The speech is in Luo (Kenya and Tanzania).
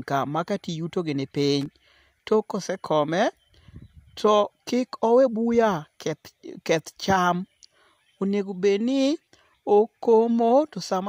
cha. Maka ti yuto gi nipiny. Tok kosekome, to kik owe buya keth cham. Onego bed ni okomo to sama